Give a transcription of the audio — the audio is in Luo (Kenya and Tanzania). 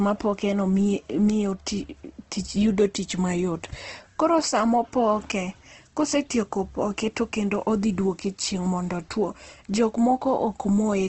mapoke no miyo yudo tich mayot. Koro samopoke kosetieko poke to kendo odhi duoke e chieng' mondo otwo. Jok moko ok moye